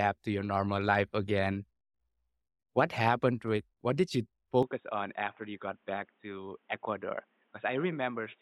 to your normal life again. What happened with what did you focus on after you got back to Ecuador? Because I remember